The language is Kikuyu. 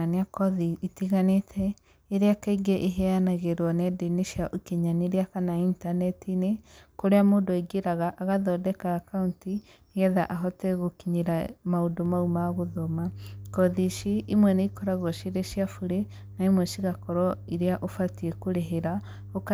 kothi itiganĩte, iria kaingĩ iheanagĩrũo nenda-ini cia ũkinyanĩria kana intaneti-inĩ, kũrĩa mũndũ aingĩraga agathondeka akaunti, nĩgetha ahote gũkinyĩra maũndũ mau ma gũthoma. Kothi ici, imwe nĩikoragũo cirĩ cia bure, na imwe cigakorũo iria ũbatie kũrĩhĩra,